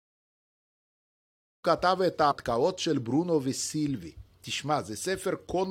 יפה שאין מוסר, ואז הוא כתב את ההרפתקאות של ברונו וסילבי. תשמע, זה ספר כה